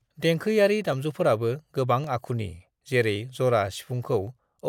"देंखोयारि दामजुफोराबो गोबां आखुनि, जेरै जरा सिफुंखौ